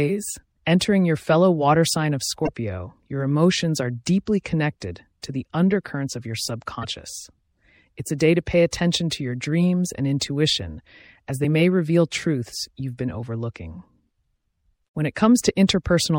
phase, entering your fellow water sign of Scorpio, your emotions are deeply connected to the undercurrents of your subconscious. It's a day to pay attention to your dreams and intuition, as they may reveal truths you've been overlooking. When it comes to interpersonal